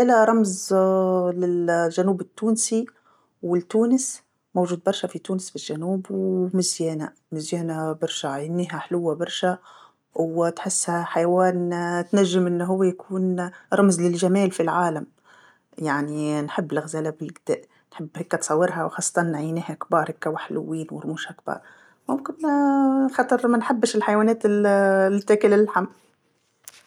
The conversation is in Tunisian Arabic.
رمز لل-الجنوب التونسي ولتونس، موجود برشا في تونس في الجنوب و مزيانه، مزيانه برشا، عينيها حلوه برشا وتحسها حيوان تنجم أنو هو يكون رمز للجمال في العالم، يعني نحب الغزاله بالقد، نحب هكا تصورها وخاصة عينيها كبار هكا وحلوين ورموشها كبار، ممكن خاطر مانحبش الحيوانات ال-اللي تاكل اللحم.